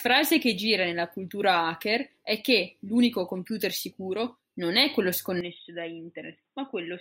frase che gira nella cultura hacker è che, l'unico computer sicuro, non è quello sconnesso da internet ma quello